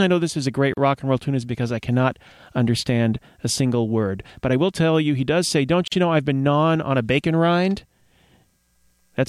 I know this is a great rock and roll tune is because I cannot understand a single word. But I will tell you, he does say, Don't you know I've been gnawing on a bacon rind? That's